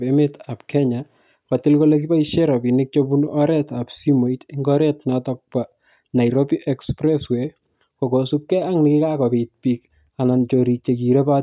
emetap Kenya, kotil kole kibosie rabinik chebunu oretap simoit eng oret notok po Nairobi expressway, ko kosubkey ak nekikakobit biik anan chorik che kirebate